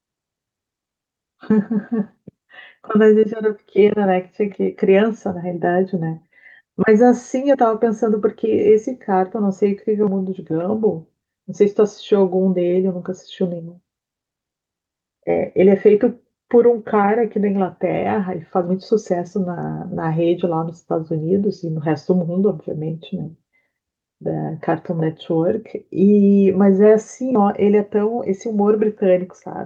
quando a gente era pequena, né? Que tinha que, criança, na realidade, né? Mas assim, eu tava pensando, porque esse cartoon, não sei o que é o mundo de Gumball, não sei se tu assistiu algum dele, eu nunca assisti nenhum. É, ele é feito por um cara aqui da Inglaterra e faz muito sucesso na, na rede lá nos Estados Unidos e no resto do mundo, obviamente, né? Da Cartoon Network. E, mas é assim, ó, ele é tão, esse humor britânico, sabe?